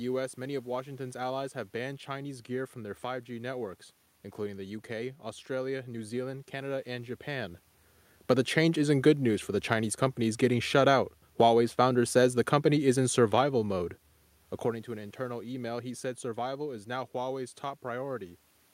US, many of Washington's allies have banned Chinese gear from their 5G networks, including the UK, Australia, New Zealand, Canada, and Japan. But the change isn't good news for the Chinese companies getting shut out. Huawei's founder says the company is in survival mode. According to an internal email, he said survival is now Huawei's top priority